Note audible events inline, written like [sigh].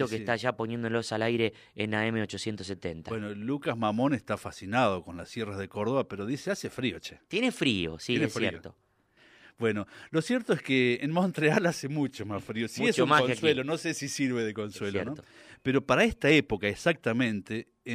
que está ya poniéndolos al aire en AM870. Bueno, Lucas Mamone está fascinado con las sierras de Córdoba, pero dice, hace frío, che. Tiene frío, sí, es cierto. Bueno, lo cierto es que en Montreal [laughs] hace mucho más frío. Sí mucho es un consuelo, no sé si sirve de consuelo, ¿no? Pero para esta época exactamente, en